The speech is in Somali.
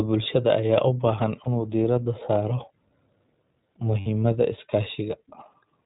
bulshada ayaa u baahan in uu diiradda saaro muhiimadda iskaashiga.